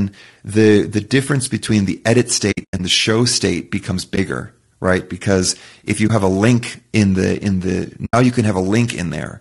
the the difference between the edit state and the show state becomes bigger right because if you have a link in the in the now you can have a link in there